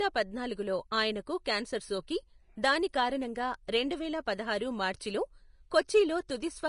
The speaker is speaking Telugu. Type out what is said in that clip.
పద్నాలుగులో ఆయనకు క్యాన్సర్ సోకి, దాని కారణంగా రెండువేల పదహారు మార్చిలో కొచ్చిలో తుదిశ్వాస